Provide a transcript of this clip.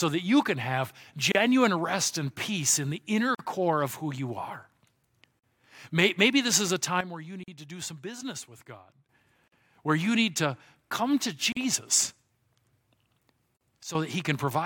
so that you can have genuine rest and peace in the inner core of who you are. Maybe this is a time where you need to do some business with God, where you need to come to Jesus so that He can provide